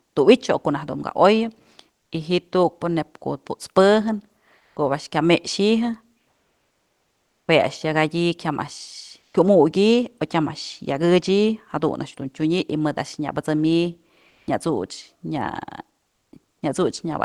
tuych o ko'o najtyë dun ka'a oyë y ji'i tukpë neyb ko'o put's pëjën ko'o ob a'ax kya më'ëxijë jue a'ax yakdyë tyam a'ax tyam a'ax kyumukyë o tyam a'ax yak ëchi'i jadun a'ax dun tyunyë y mëd a'ax nyëbëmyë nyat'such nya nyat'such